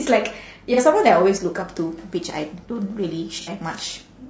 it's like you are someone that I'll always look up to which I don't really share much